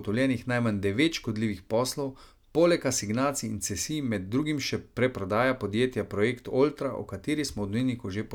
ugotovljenih najmanj devet škodljivih poslov, poleg asignacij in cesij med drugim še preprodaja podjetja Projekt Oltra, o kateri smo v Dnevniku že